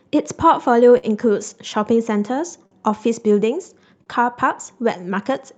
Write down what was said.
its portfolio includes shopping centres office buildings car parks wet markets